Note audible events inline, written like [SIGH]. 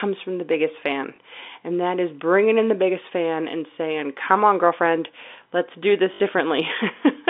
comes from the biggest fan, and that is bringing in the biggest fan and saying, Come on, girlfriend, let's do this differently. [LAUGHS]